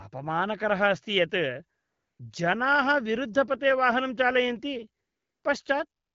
अपमानकरः अस्ति यत् जनाः विरुद्धपथे वाहनं चालयन्ति, पश्चात्